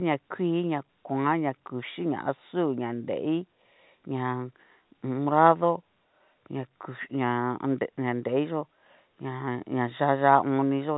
ña kui, ña kuan, ña kuxhíi, ña azul, ña nrei, ña ho o on. morado, ña kuxi ña ho o on nre ña nreiyó, ñajan ña yayaoniyo,